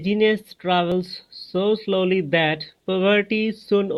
travels so slowly that poverty soon